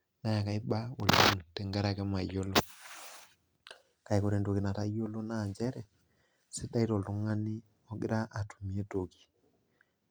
naa sidai toltung'ani ogira atumie toki